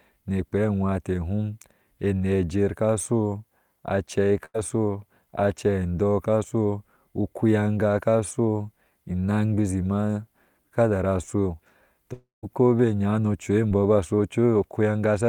ne kpea awaa teh ni hum anee ajer ka sho acei kasu acei adɔk kaso ukuyanga kaso inangyisi ma. ka tara asho to duk ko be inya na acu imbɔɔ to bik a shu ocu. okuganga